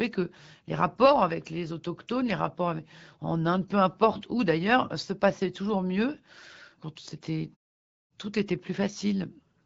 que les rapports avec les autochtones, les rapports avec, en Inde, peu importe où d'ailleurs, se passaient toujours mieux quand c'était, tout était plus facile.